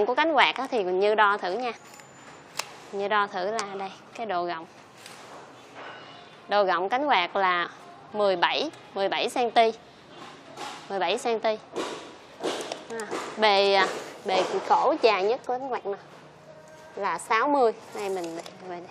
của cánh quạt á thì mình như đo thử nha như đo thử là đây cái độ rộng độ rộng cánh quạt là 17 17 cm 17 cm à, bề à, bề cổ dài nhất của cánh quạt nè là 60 đây mình về đây